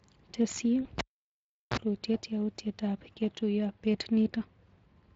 Tesyi arorutiet yautyetab ketuyo bet nito.